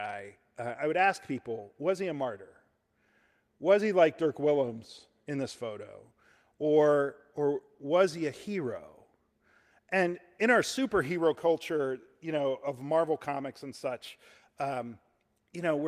guy, uh, I would ask people was he a martyr? Was he like Dirk Willems in this photo? Or, or was he a hero? And in our superhero culture, you know, of Marvel comics and such, um, you know,